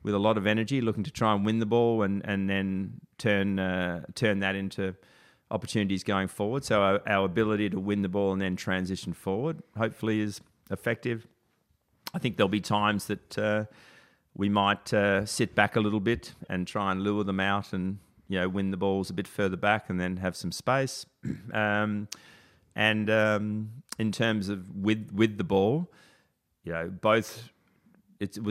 with a lot of energy, looking to try and win the ball and and then turn uh, turn that into opportunities going forward. So our, our, ability to win the ball and then transition forward hopefully is effective. I think there'll be times that. Uh, we might uh, sit back a little bit and try and lure them out and you know win the balls a bit further back and then have some space. um, and um, in terms of with with the ball, you know both. It, was